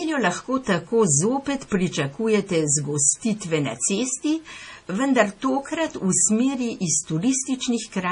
lahko tako zopet pričakujete zgostitve na cesti, vendar tokrat v smeri iz turističnih